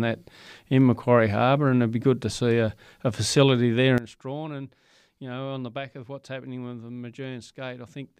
that in Macquarie Harbour, and it'd be good to see a, a facility there in Strahan. And you know, on the back of what's happening with the Maugean Skate, I think